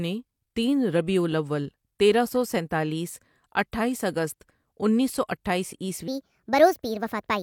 نے تین ربيع الأول تیرہ سو سینتالیس اٹھایس اگست انیس سو اٹھایس عٖیسوی بروز پیر وفات پائی۔